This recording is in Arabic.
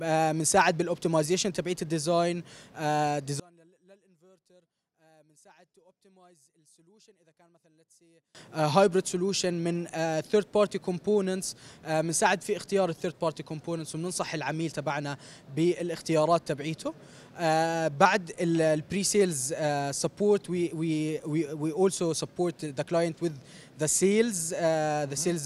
بنساعد بالاوبتمايزيشن تبعيه الديزاين آه ديزاين للانفرتر آه، بنساعد تو اوبتمايز السولوشن اذا كان مثلا ليتس سي هايبريد سولوشن من آه ثيرد بارتي كومبوننتس بنساعد في اختيار الثيرد بارتي كومبوننتس وبننصح العميل تبعنا بالاختيارات تبعيته Uh, بعد البري سيلز سبورت وي وي وي اولسو سبورت ذا كلاينت وذ ذا سيلز ذا سيلز